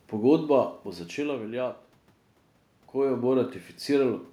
Pogodba bo začela veljati, ko jo bo ratificiralo